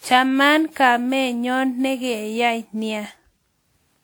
chaman kamenyon nekeyai nea